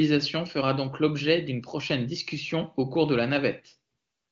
mutualisation fera donc l’objet d’une prochaine discussion au cours de la navette.